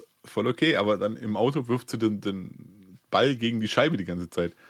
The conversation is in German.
voll okay, aber dann im Auto wirft sie den, den Ball gegen die Scheibe die ganze Zeit.